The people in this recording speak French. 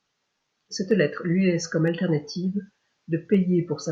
Cette lettre lui laisse comme alternative de payer pour sa